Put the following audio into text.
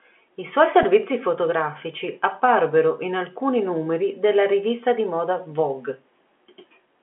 I suoi servizi fotografici apparvero in alcuni numeri della rivista di moda "Vogue".